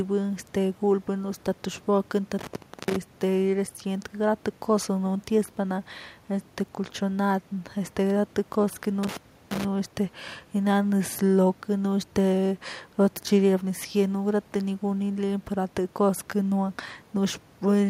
yibuen' stagonlo xtatobkon este rsguiente rat kosono toesban' este kolchonad este koskono este yinani sloo gueno este lotechiguisrnier nograteni goni len parate goskenoan xpoeret